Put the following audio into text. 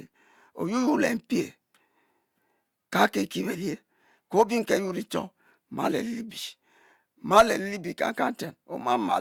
o'yu yuor le mpie, ka'ki kie belie o ke o'biem ke’ a’ yu’ ro le e'toh ma’ le’ le’ libie ma a’ le'le'libo kan'kan nten, o’ ma’ ma”